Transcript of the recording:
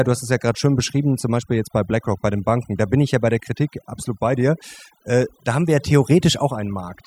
du hast es ja gerade schön beschrieben, zum Beispiel jetzt bei BlackRock, bei den Banken, da bin ich ja bei der Kritik absolut bei dir. Äh, da haben wir ja theoretisch auch einen Markt.